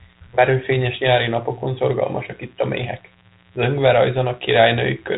A verőfényes nyári napokon szorgalmasak itt a méhek, zöngve rajzanak királynőjük